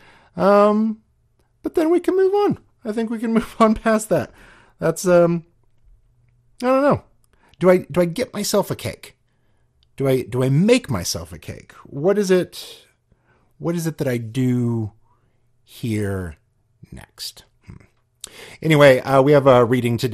Um, but then we can move on. I think we can move on past that. That's um, I don't know. Do I do I get myself a cake? Do I do I make myself a cake? What is it? What is it that I do here next? Hmm. Anyway, uh, we have a reading